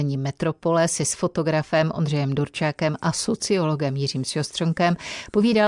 metropole si s fotografem Ondřejem Durčákem a sociologem Jiřím Sjostřonkem povídala